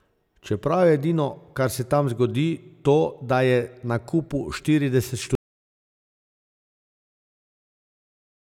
Čeprav je edino, kar se tam zgodi, to, da je na kupu štirideset študentov,